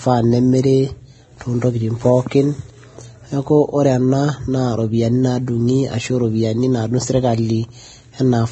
naifaa nemiri toontokitin pookin, neeku ore ena naa iropiyiani naadung'i, aashu iropiyiani naadung' sirkali anaa